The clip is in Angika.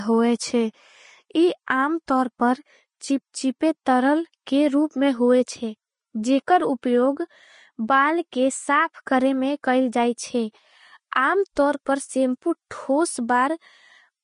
होईच्छे इ आम तोर। पर चिप चिपे तरल के रूप में होईच्छे जे कर उपयोग। बाल के साफ करे में कईल जाईच्छे आम तोर पर सेंपु। ठोस बार